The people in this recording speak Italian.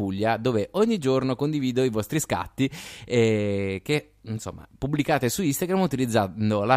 Puglia dove ogni giorno condivido i vostri scatti eh, che insomma, pubblicate su Instagram utilizzando